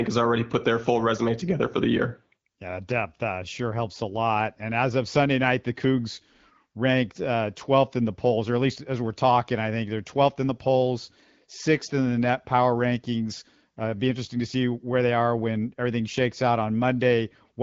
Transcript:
has already put their full resume together for the year. Yeah, depth uh, sure helps a lot. And as of Sunday night, the Cougs ranked 12th uh, in the polls, or at least as we're talking, I think they're 12th in the polls, sixth in the net power rankings. Uh, be interesting to see where they are when everything shakes out on Monday.